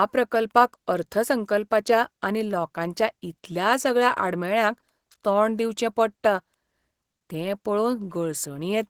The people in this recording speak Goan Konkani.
प्रकल्पाक अर्थसंकल्पाच्या आनी लोंकाच्या इतल्या सगळ्या आडमेळ्यांक तोंड दिवचें पडटा तें पळोवन गळसणी येता.